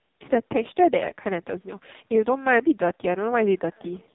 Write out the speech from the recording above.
it's the texture that kind of turns me off eh you don't mind a bit dirty I don't know why is it dirty